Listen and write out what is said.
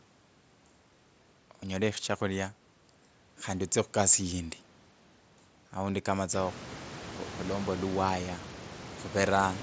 onyole eshakhulia khandi otsye khukasi indi awundi kamatsa, okhulomba oluwayo, khuvera